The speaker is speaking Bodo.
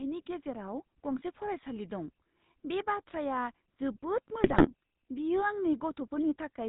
गेजेराव गंसे फरायसालि दं, बे बाथ्राया जोबोद मोजां। बेयो आंनि गथ'फोरनि थाखाय